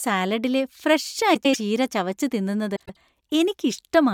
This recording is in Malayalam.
സാലഡിലെ ഫ്രഷ് ആയ ചീര ചവച്ച് തിന്നുന്നത് എനിക്ക് ഇഷ്ടമാണ്.